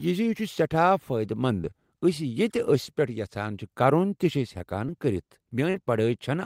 یہِ زِ یہِ چُھ سٮ۪ٹھاہ فٲیدٕہ منٛدأسۍ یہِ تہِ أسۍ پیٹھ یژھان چھِ کرُن تہِ چھِ ہیکان کرتھ میٲنۍ پڑاے چھنہٕ